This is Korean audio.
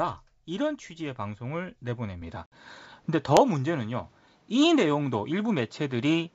이런 취지의 방송을 내보냅니다 근데 더 문제는요 이 내용도 일부 매체들이